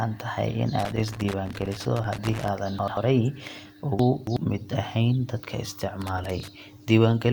tahay in aad is diiwaangeliso hadii aadan horey uga mid ahayn dadka isticmaalay. Diiwaangelintu